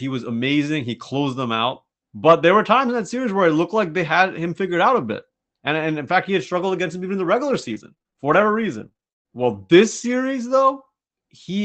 he was amazing. He closed them out. But there were times in that series where it looked like they had him figured out a bit. And, and in fact, he had struggled against him even in the regular season for whatever reason. Well, this series, though, he